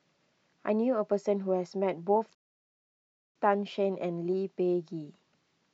I knew a person who has met both Tan Shen and Lee Peh Gee